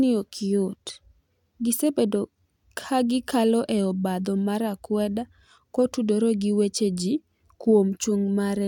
ok yot gisebedo ka gi kalo e obadho mar akweda ko tudore gi weche ji kuom chung' mare